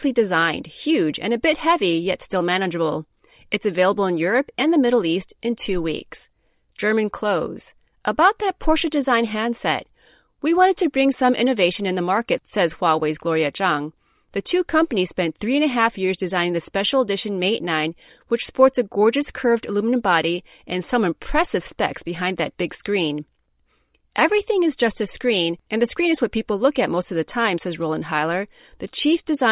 designed, huge, and a bit heavy, yet still manageable. It's available in Europe and the Middle East in two weeks. German clothes. About that Porsche design handset. We wanted to bring some innovation in the market, says Huawei's Gloria Zhang. The two companies spent three and a half years designing the special edition Mate 9, which sports a gorgeous curved aluminum body and some impressive specs behind that big screen. Everything is just a screen, and the screen is what people look at most of the time, says Roland Heiler, the chief design